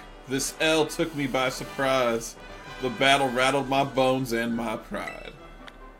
This L took me by surprise. The battle rattled my bones and my pride.